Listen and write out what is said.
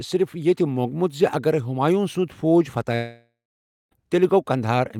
صرف یٗتٗیہ مو٘نٛگٗت زِ اگر ہمایوٕں سٗند فوج فتح تیٚلہِ گوٚو قندھار